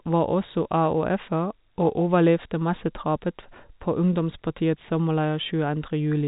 var også AUF-er og overlevde massedrapet på ungdomspartiets sommerleir 22. juli.